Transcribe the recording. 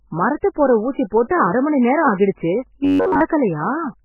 மரத்துப் போற ஊசி போட்டு அரை மணி நேரம் ஆகிடுச்சு, இன்னும் மரக்கலயா?